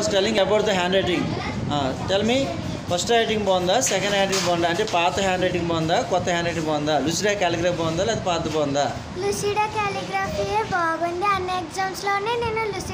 telling about the handwriting. Uh, tell me, first writing బాగుందా second hand బాగుందా అంటే పాత హ్యాండ్ రైటింగ్ బాగుందా కొత్త హ్యాండ్ రైటింగ్ బాగుందా లుసిడా క్యాలిగ్రాఫ్ బాగుందా లేదా పాత బాగుందా లుసిడా క్యాలిగ్రఫీ బాగుంది అన్ని ఎగ్జామ్స్ నేను లుసిడా